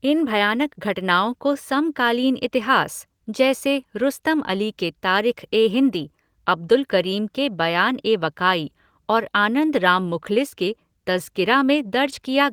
इन भयानक घटनाओं को समकालीन इतिहास, जैसे रुस्तम अली के तारिख ए हिंदी, अब्दुल करीम के बयान ए वकाई और आनंद राम मुखलिस के तज़किरा, में दर्ज किया